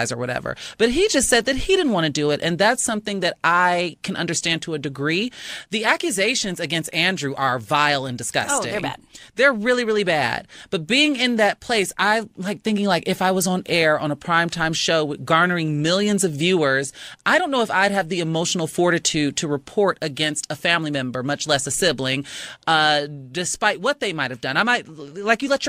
or whatever but he just said that he didn't want to do it and that's something that i can understand to a degree the accusations against andrew are vile and disgusting oh, they're bad they're really really bad but being in that place i like thinking like if i was on air on a primetime show with garnering millions of viewers i don't know if i'd have the emotional fortitude to report against a family member much less a sibling uh, despite what they might have done. I might like you let